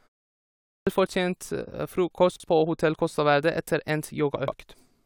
Velfortjent frokost på hotell Costa Verde etter endt yogaøkt.